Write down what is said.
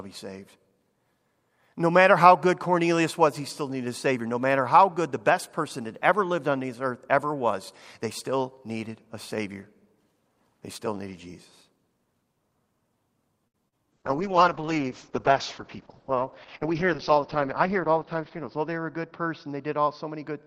be saved. No matter how good Cornelius was, he still needed a Savior. No matter how good the best person that ever lived on this earth ever was, they still needed a Savior. They still needed Jesus. Now, we want to believe the best for people. Well, and we hear this all the time. I hear it all the time at funerals. Oh, they were a good person. They did all so many good